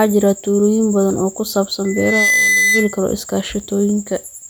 jira talooyin badan oo ku saabsan beeraha oo laga heli karo iskaashatooyinka.